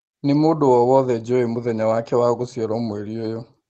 Nĩ mũndũ o wothe jũĩ mũthenya wake wa gũciarwo mweri ũyũ